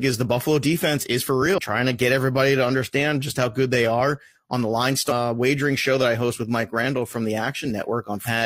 is the Buffalo defense is for real. trying to get everybody to understand just how good they are. On the Line uh, wagering show that I host with Mike Randall from the Action Network on had